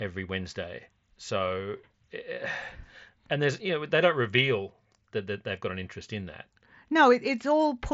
Every Wednesday. So, eh, and there's you know they don't reveal that, that they've got an interest in that. No, it, it's all put